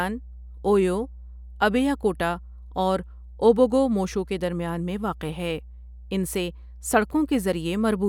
اویو، ابےیاکوٹااور Ogbomosho کے درمیان میں واقع ہے ان سے سڑکوں کے ذریعے مربوط